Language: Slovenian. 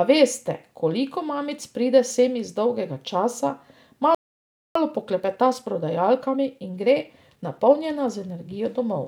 veste, koliko mamic pride sem iz dolgega časa, malo poklepeta s prodajalkami in gre napolnjena z energijo domov.